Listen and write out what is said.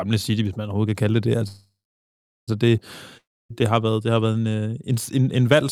gamle City, hvis man overhovedet kan kalde det det. Altså det, det har været, det har været en, øh, en, en, en vals,